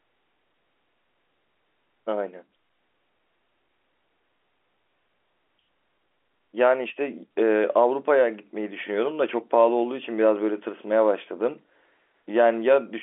Aynen. Yani işte e, Avrupa'ya gitmeyi düşünüyordum da çok pahalı olduğu için biraz böyle tırsmaya başladım. Yani ya